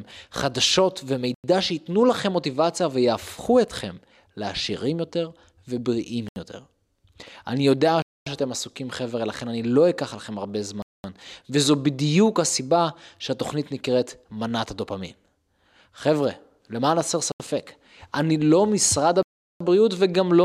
חדשות ומידע שייתנו לכם מוטיבציה ויהפכו אתכם לעשירים יותר ובריאים יותר. אני יודע שאתם עסוקים חבר'ה, לכן אני לא אקח לכם הרבה זמן. וזו בדיוק הסיבה שהתוכנית נקראת מנת הדופמין. חבר'ה, למען הסר ספק, אני לא משרד הבריאות וגם לא